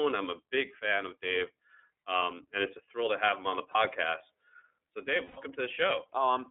I'm a big fan of Dave, um, and it's a thrill to have him on the podcast. So, Dave, welcome to the show. Oh, I'm